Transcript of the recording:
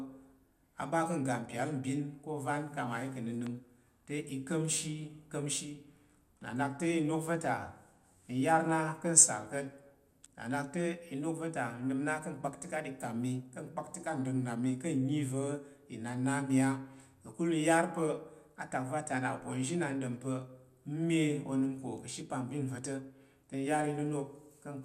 a’ ka̱ ngga pyal mbin ka̱ ovan ka mmayi ka̱’ nnənəm, te i ka̱mshi yi ka̱mshi. Nna’ nakte inok va̱ ta n yar na ka̱ nsal ka̱t, nna nak te inok va ta n nam na ka̱ nkpaktəkat ikam mi, ka̱ nkpaktakat nrang nap mi ka nnyi va̱ ɪnan na’ mi a’. Ka̱kul nyar da̱ atak va ta na uponzhi nan ɗom pa̱ n’ mye onam ko kashe pambin va̱ ta̱. Ten yar, nunok